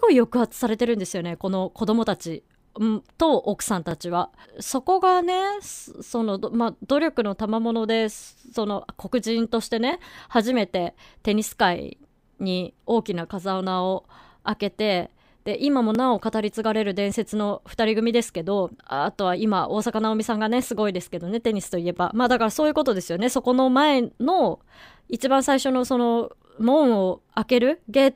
ごい抑圧されてるんですよねこの子供たちと奥さんたちはそこがねその、まあ、努力の賜物でその黒人としてね初めてテニス界に大きな風穴を開けてで今もなお語り継がれる伝説の2人組ですけどあとは今大坂なおみさんがねすごいですけどねテニスといえばまあだからそういうことですよねそこの前の一番最初のその門を開けるゲー